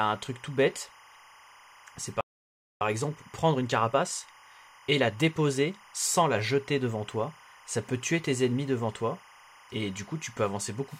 a un truc tout bête. C'est par exemple prendre une carapace et la déposer sans la jeter devant toi. Ça peut tuer tes ennemis devant toi. Et du coup, tu peux avancer beaucoup